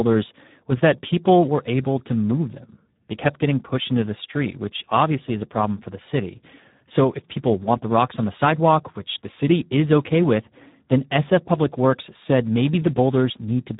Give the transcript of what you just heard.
boulders was that people were able to move them. They kept getting pushed into the street, which obviously is a problem for the city. So if people want the rocks on the sidewalk, which the city is okay with, then SF Public Works said maybe the boulders need to be